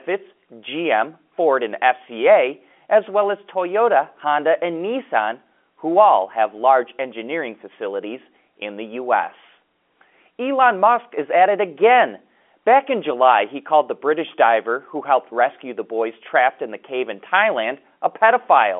benefits GM, Ford, and FCA, as well as Toyota, Honda, and Nissan, who all have large engineering facilities in the US. Elon Musk is at it again. Back in July, he called the British diver who helped rescue the boys trapped in the cave in Thailand a pedophile.